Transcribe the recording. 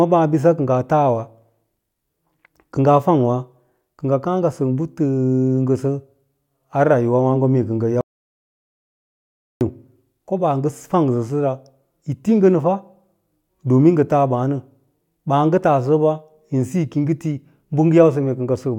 ɓaaɓisa kɚ ngas taawa kɚ ngaa fang’wa, kɚ ngaa kàà ngɚ kàà sɚk bɚ tɚɚ ngɚsɚ a rayuwa wano kɚ ngaa miniu koɓaa ngɚ fawgsɚsa yi ti ngɚn fa ɗomin ngɚ taa bàà nɚn, a bàà ngɚ taasɚsɚsɚ ɓa ki yi ngɚ ti bɚ ngɚn yausɚ mu kɚ ngaa sɚkɓn